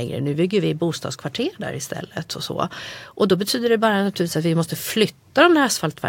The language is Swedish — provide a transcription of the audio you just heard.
längre, nu bygger vi bostadskvarter där istället. Och, så. och då betyder det bara naturligtvis att vi måste flytta de här asfaltverken